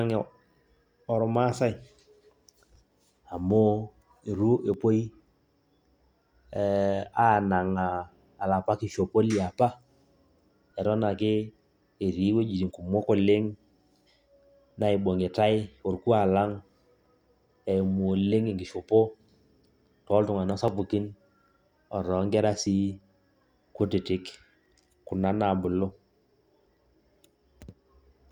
ang ormaasai, amu itu epoi anang'aa alapa kishopo liapa, eton ake etii wuejiting kumok oleng naibung'itai orkuak lang',eimu oleng enkishopo toltung'anak sapukin, otoonkera si kutitik, kuna nabulu.